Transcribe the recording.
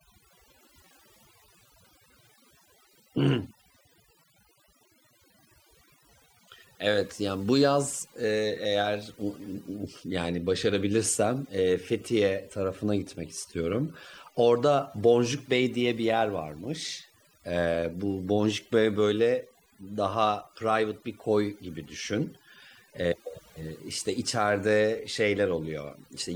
Evet, yani bu yaz e, eğer u- u- yani başarabilirsem e, Fethiye tarafına gitmek istiyorum. Orada Boncuk Bey diye bir yer varmış. E, bu Boncuk Bey böyle daha private bir koy gibi düşün. Ee, işte içeride şeyler oluyor. İşte